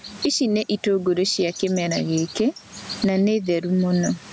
Ici nĩ itũngũrũ cia kĩmera giki, na nĩ therũ mũno.